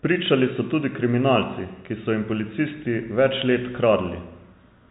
Pričali so tudi kriminalci, ki so jim policisti več let kradli.